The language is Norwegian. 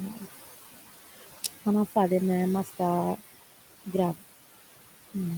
han er ferdig med mastergradoppgaven.